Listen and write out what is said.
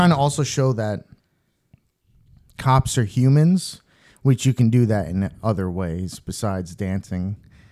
to also show that cops are humans, which you can do that in other ways besides dancing